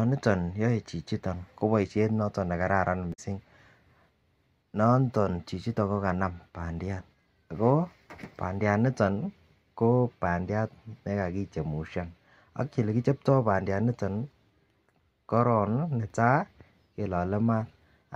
yoe chichito ko boishet noton nekararan missing noton chichiton ko kanam pandiat ko pandiat ko pandiat nekakichemushan ak elekichopto pandiat niton nii ko korongi netai kilole mat